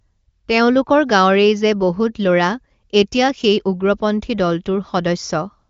তেওঁলোকৰ গাঁৱৰেই যে বহুত লৰা এতিয়া সেই উগ্ৰপন্থী দলটোৰ সদস্য